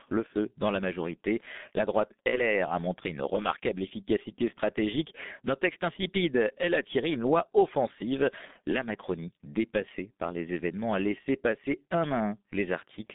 le feu dans la majorité. La droite LR a montré une remarquable efficacité stratégique. D'un texte insipide, elle a tiré une loi offensive. La Macronie, dépassée par les événements, a laissé passer un à un les articles.